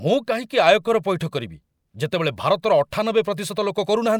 ମୁଁ କାହିଁକି ଆୟକର ପଇଠ କରିବି ଯେତେବେଳେ ଭାରତର ୯୮% ଲୋକ କରୁ ନାହାନ୍ତି?